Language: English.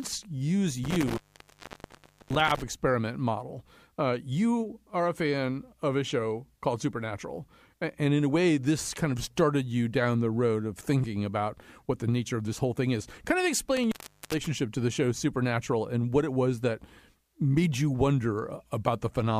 let's use experiment model. Uh, you are a fan of a show called Supernatural. And in a way, this kind of started you down the road of thinking about what the nature of this whole thing is. Kind of explain relationship to the show Supernatural and what it was that made you wonder about the